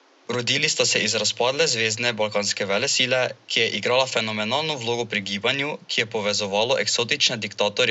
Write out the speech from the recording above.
Rodili sta se iz razpadle zvezne balkanske velesile, ki je igrala fenomenalno vlogo pri gibanju, ki je povezovalo eksotične diktatorje